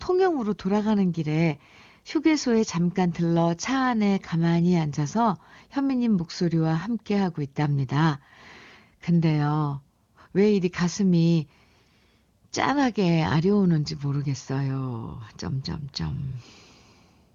통영으로 돌아가는 길에 휴게소에 잠깐 들러 차 안에 가만히 앉아서 현미님 목소리와 함께하고 있답니다. 근데요, 왜 이리 가슴이 짠하게 아려오는지 모르겠어요. 점점점.